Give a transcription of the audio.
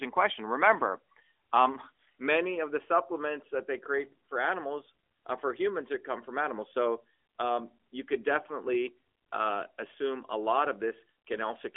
question. Remember, um, many of the supplements that they create for animals uh, for humans that come from animals. So um, you could definitely uh, assume a lot of this can also